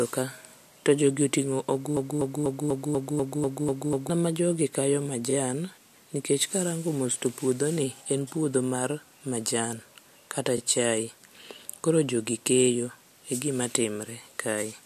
ka, to jogi oting'o ogunde ma jogi kayo majan, mikech karango mos to puodhoni en puodho mar majan kata chae. Koro jogi keyo, e gima timre kae.